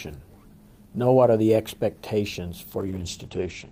Know what are the expectations for your institution.